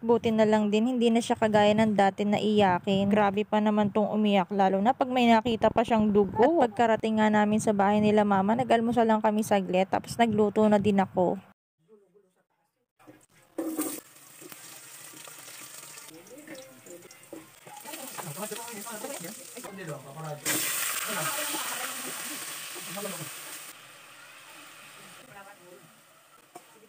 buti na lang din, hindi na siya kagaya ng dati na iyakin. Grabe pa naman tong umiyak, lalo na pag may nakita pa siyang dugo. At pagkarating nga namin sa bahay nila mama, nagalmusal lang kami saglit, tapos nagluto na din ako. Thank you.